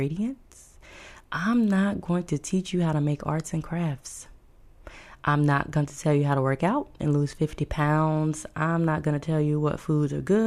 ingredients. I'm not going to teach you how to make arts and crafts. I'm not going to tell you how to work out and lose 50 pounds. I'm not going to tell you what foods are good